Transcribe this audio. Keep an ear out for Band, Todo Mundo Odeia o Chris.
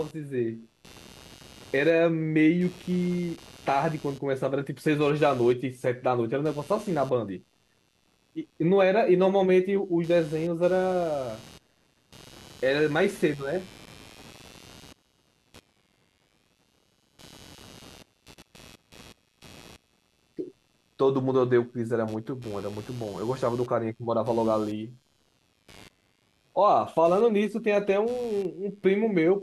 posso dizer? Era meio que tarde quando começava, era tipo 6 horas da noite, 7 da noite, era um negócio assim na Band. E e não era, e normalmente os desenhos era era mais cedo, né? Todo mundo odeia o Chris, era muito bom, era muito bom. Eu gostava do carinha que morava logo ali. Ó, falando nisso, tem até um, um primo meu,